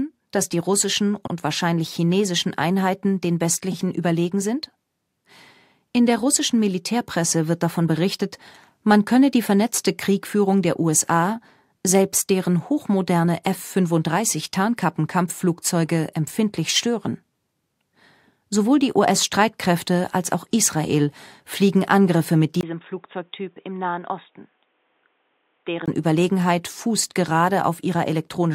dass die russischen und wahrscheinlich chinesischen Einheiten den westlichen überlegen sind? In der russischen Militärpresse wird davon berichtet, man könne die vernetzte Kriegführung der USA, selbst deren hochmoderne F-35 Tarnkappenkampfflugzeuge empfindlich stören. Sowohl die US-Streitkräfte als auch Israel fliegen Angriffe mit diesem Flugzeugtyp im Nahen Osten. Deren Überlegenheit fußt gerade auf ihrer elektronischen